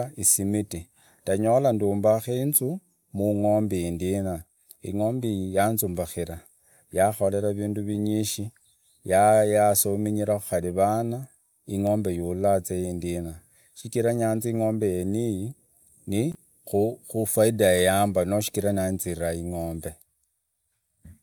muung’ombe ii ndina, ingombe ii yaasomenyirakhu khari vana ingombe ya ullaza ii ndina, shichira nyanziraa ingombe yeniyii ni khufaida ya yaamba no shichira nyanziraa ingombe.